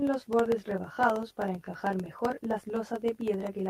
los bordes rebajados para encajar mejor las losas de piedra que las